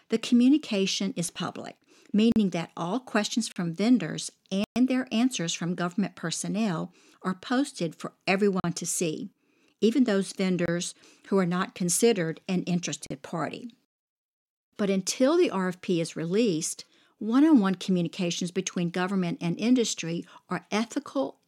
the communication is public, meaning that all questions from vendors and their answers from government personnel are posted for everyone to see, even those vendors who are not considered an interested party. But until the RFP is released, one on one communications between government and industry are ethical